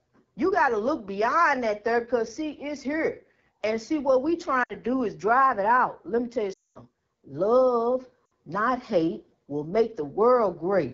You got to look beyond that third because see, it's here. And see, what we trying to do is drive it out. Let me tell you something. Love, not hate, will make the world great.